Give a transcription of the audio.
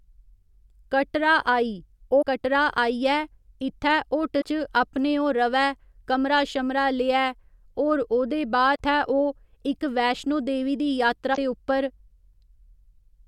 कटरा आई कटरा आइयै इत्थै होटल च अपने ओह् ऱवै कमरा शमरा लेऐ ओर ओह्दे बाद इत्थै ओह् इक वैश्णो देवी दी यात्रा दे उप्पर